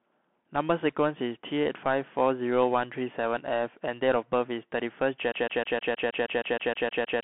Number Sequence is T eight five four zero one three seven F and date of birth is thirty first January